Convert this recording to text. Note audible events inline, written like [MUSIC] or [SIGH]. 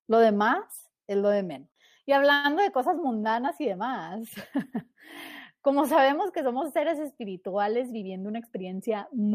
Lo demás es lo de menos. Y hablando de cosas mundanas y demás, [LAUGHS] como sabemos que somos seres espirituales viviendo una experiencia